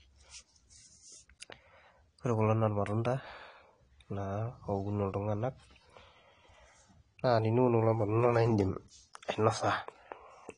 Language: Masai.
Orekulo naa irmatunda naa oun iltung'anak naa teniun kulo matunda naa iindim ainosa